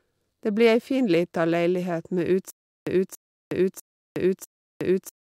Det blir ei fin lita leilighet med småbåthavn.